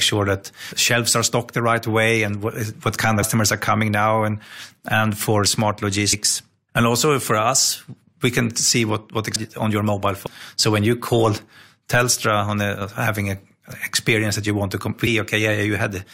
sure that the shelves are stocked the right way and what, what kind customers are coming now and, and for smart logistics. And also for us, we can see what, what had on your mobile phone. So when you call Telstra on a, having a, experience that you want to, come, we see, okay, yeah, yeah, you had